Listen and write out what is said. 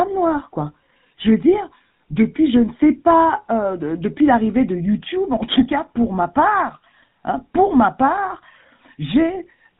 noires, quoi. Je veux dire, depuis je ne sais pas, euh, depuis l'arrivée de YouTube, en tout cas pour ma part, hein, pour ma part, j'ai